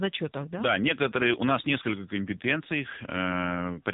зачетах, да? Да, некоторые, у нас несколько компетенций, э,